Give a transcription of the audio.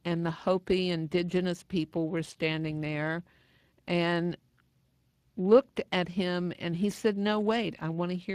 and the Hopi indigenous people were standing there and looked at him. And he said, No, wait, I want to hear